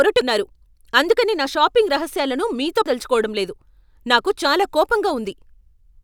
మొరటుగా ఉంటున్నారు, అందుకని నా షాపింగ్ రహస్యాలను మీతో పంచుకోదలుచుకోడంలేదు, నాకు చాలా కోపంగా ఉంది.